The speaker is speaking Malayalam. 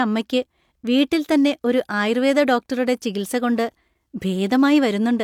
അമ്മക്ക് വീട്ടിൽ തന്നെ ഒരു ആയുർവേദ ഡോക്ടറുടെ ചികിത്സ കൊണ്ട് ഭേദമായി വരുന്നുണ്ട്.